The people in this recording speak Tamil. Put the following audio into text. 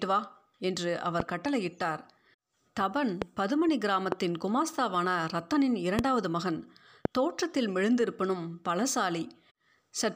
வா என்று அவர் கட்டளையிட்டார் தபன் பதுமணி கிராமத்தின் குமாஸ்தாவான ரத்தனின் இரண்டாவது மகன் தோற்றத்தில் மெழுந்திருப்பனும் பலசாலி